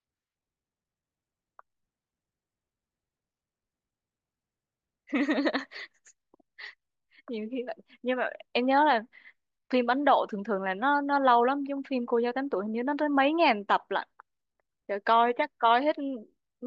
nhiều khi là- nhưng mà em nhớ là phim Ấn Độ thường thường là nó nó lâu lắm giống phim Cô dâu tám tuổi hình như nó tới mấy ngàn tập lận trời coi chắc coi hết